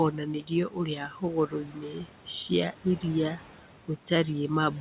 gũkonanĩrio ũrĩa hũgũrũ-inĩ cia iria gũtariĩ